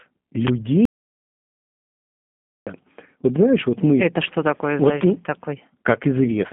людей, Вот знаешь, вот мы... Это что такое за вид такой? Как известно